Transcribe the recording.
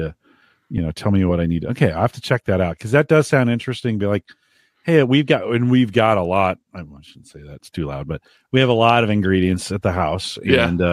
to. You know, tell me what I need. To, okay, I have to check that out because that does sound interesting. Be like, hey, we've got and we've got a lot. I shouldn't say that's too loud, but we have a lot of ingredients at the house, yeah. and